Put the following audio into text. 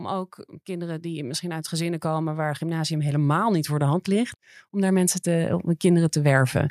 ook kinderen die misschien uit gezinnen komen waar gymnasium helemaal niet voor de hand ligt. Om daar mensen te, om kinderen te werven.